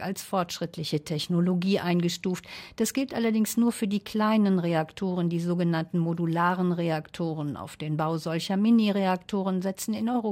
als fortschrittliche Technologie eingestuft. Das gilt allerdings nur für die kleinen Reaktoren, die sogenannten modularen Reaktoren. Auf den Bau solcher Mini-Reaktoren setzen in Europa